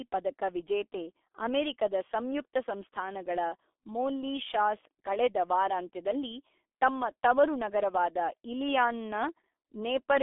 ಪದಕ ವಿಜೇತೆ ಅಮೆರಿಕದ ಸಂಯುಕ್ತ ಸಂಸ್ಥಾನಗಳ ಮೋಲ್ಲಿ ಶಾಸ್ ಕಳೆದ ವಾರಾಂತ್ಯದಲ್ಲಿ ತಮ್ಮ ತವರು ನಗರವಾದ ಇಲಿನಾಯ್‌ನ